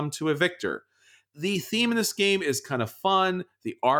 to a victor. The theme in this game is kind of fun. The